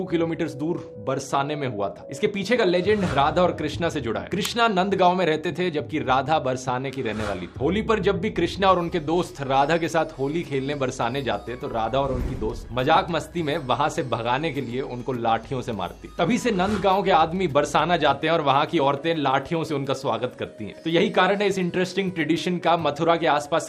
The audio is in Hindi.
किलोमीटर दूर बरसाने में हुआ था इसके पीछे का लेजेंड राधा और कृष्णा से जुड़ा है कृष्णा नंद गांव में रहते थे जबकि राधा बरसाने की रहने वाली थी होली पर जब भी कृष्णा और उनके दोस्त राधा के साथ होली खेलने बरसाने जाते तो राधा और उनकी दोस्त मजाक मस्ती में वहां से भगाने के लिए उनको लाठियों से मारती तभी से नंद गांव के आदमी बरसाना जाते हैं और वहां की औरतें लाठियों से उनका स्वागत करती हैं तो यही कारण है इस इंटरेस्टिंग ट्रेडिशन का मथुरा के आसपास